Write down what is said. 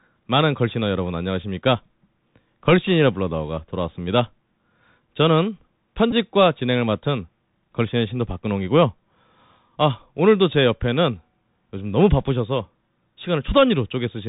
많은 걸신어 여러분 안녕하십니까? 걸신이라 불러다오가 돌아왔습니다. 저는 편집과 진행을 맡은 걸신의 신도 박근홍이고요. 아 오늘도 제 옆에는 요즘 너무 바쁘셔서 시간을 초단위로 쪼개 쓰시는